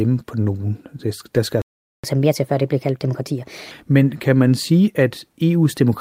stemme på nogen. Der skal altså mere til, før det bliver kaldt demokratier. Men kan man sige, at EU's